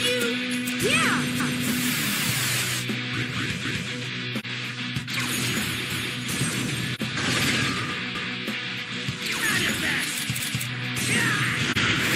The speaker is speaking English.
Yeah!